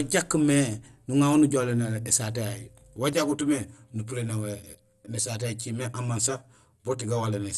jakmé nuŋawo nujawulénal ésaté yayu, wa jagut mé nupurénal wo nésaté yayu. Ēcimé amansa boot gawalo